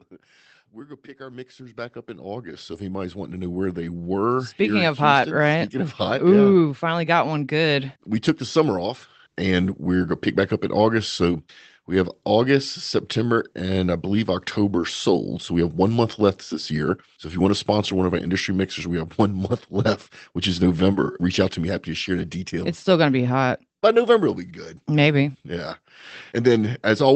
We're going to pick our mixers back up in August. So if anybody's wanting to know where they were. Speaking of Houston, hot, right? Speaking of hot. Ooh, yeah. finally got one good. We took the summer off and we're going to pick back up in August. So we have August, September, and I believe October sold. So we have one month left this year. So if you want to sponsor one of our industry mixers, we have one month left, which is November. Reach out to me. Happy to share the details. It's still going to be hot. By November, it'll be good. Maybe. Yeah. And then, as